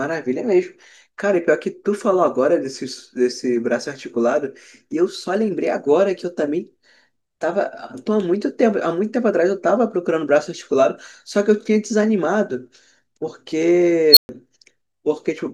Maravilha mesmo. Cara, e pior que tu falou agora desse, desse braço articulado, e eu só lembrei agora que eu também tava, tô há muito tempo, há muito tempo atrás eu tava procurando braço articulado, só que eu tinha desanimado, porque Porque, tipo, o